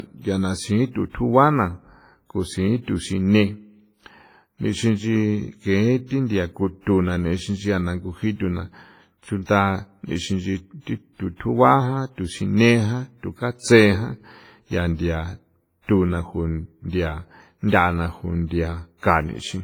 ya na sithu thugua na cosi thu sine nixin nchi ge thi nthia ko thuna nexi nchia na nguji tuna nixin nchi thi thu tjugua jan, thu xine jan, thu katse jan, ya nthia thuna ju nthia nthana ju nthia kanixi.